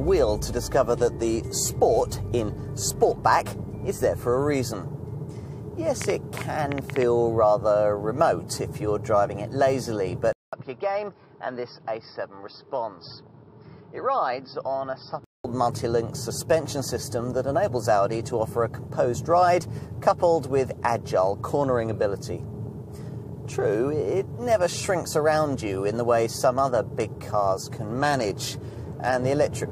wheel to discover that the sport in Sportback is there for a reason. Yes, it can feel rather remote if you're driving it lazily, but up your game and this A7 responds. It rides on a supple multi-link suspension system that enables Audi to offer a composed ride coupled with agile cornering ability. True, it never shrinks around you in the way some other big cars can manage, and the electrically